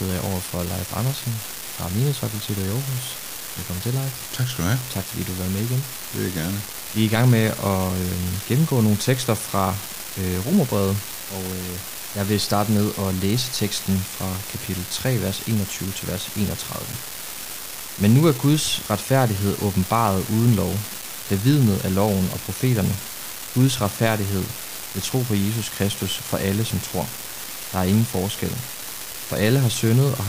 sidder jeg over for Leif Andersen fra Minusfakultetet i Aarhus. Velkommen til, Leif. Tak skal du have. Tak fordi du var med igen. Det vil jeg gerne. Vi er i gang med at øh, gennemgå nogle tekster fra øh, Romerbrevet, og øh, jeg vil starte med at læse teksten fra kapitel 3, vers 21 til vers 31. Men nu er Guds retfærdighed åbenbaret uden lov, bevidnet af loven og profeterne. Guds retfærdighed ved tro på Jesus Kristus for alle, som tror. Der er ingen forskel. For alle har syndet og har